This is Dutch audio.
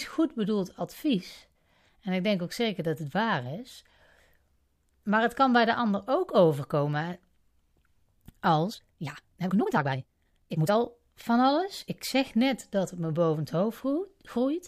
goed bedoeld advies. En ik denk ook zeker dat het waar is. Maar het kan bij de ander ook overkomen als: ja, heb ik er nog een taak bij. Ik moet al van alles. Ik zeg net dat het me boven het hoofd groeit.